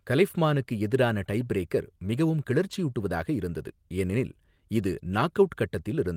கலிஃப்மானுக்கு எதிரான டைபிரேக்கர் மிகவும் கிளர்ச்சியூட்டுவதாக இருந்தது ஏனெனில் இது நாக் அவுட் கட்டத்தில்